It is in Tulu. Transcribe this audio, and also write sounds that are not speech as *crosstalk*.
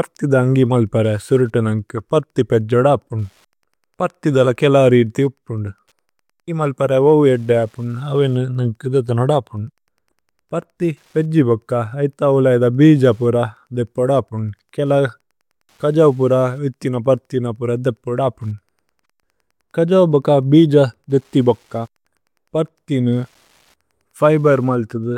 പര്ഥി ദ അന്ഗി മല് പ്രഏ സുരുതു നന്ഗു പര്ഥി। പേജ്ജോ ദാപുന് പര്ഥി ദല കേലാരി ഇതി ഉപുന്ദു। ഇ മല് പ്രഏ ഓവു ഏദ്ദ ആപുന് അവേനു നന്ഗു। ദേതനദാപുന് പര്ഥി പേജ്ജി ബോക ഐഥ ഓലൈദ। ബിജ പുര ദേപ്പോദാപുന് കേല കജ പുര ഇതിന। പര്ഥിന പുര ദേപ്പോദാപുന് കജ ബോക ബിജ। ദേത്തി ബോക *hesitation* പര്ഥിനു ഫൈബര്। മല്ഥിദു